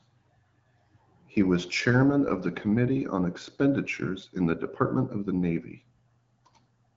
He was chairman of the Committee on Expenditures in the Department of the Navy.